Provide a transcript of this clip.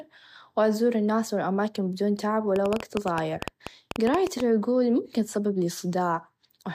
و أزور الناس و الأماكن بدون تعب ولا وقت ظايع قرايه العقول ممكن تسببلي صداع و